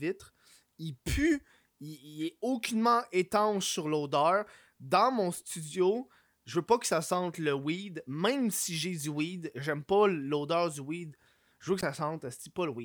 vitre. Il pue, il, il est aucunement étanche sur l'odeur. Dans mon studio, je veux pas que ça sente le weed. Même si j'ai du weed, j'aime pas l'odeur du weed. Je veux que ça sente, c'est pas le weed.